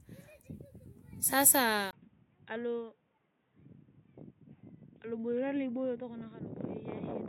sasa alonoyor aloiboyo aokona kaloko eyoi echida